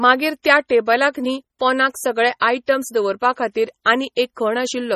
मागीर त्या टेबलाक न्ही पोंदाक सगळे आयटम्स दवरपा खातीर आनी एक खण आशिल्लो.